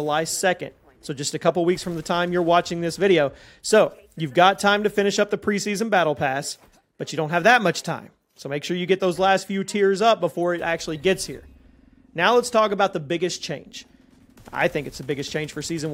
July 2nd. So just a couple weeks from the time you're watching this video. So you've got time to finish up the preseason battle pass, but you don't have that much time. So make sure you get those last few tiers up before it actually gets here. Now let's talk about the biggest change. I think it's the biggest change for season